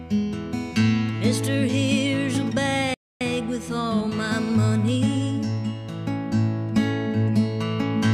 Mister, here's a bag with all my money.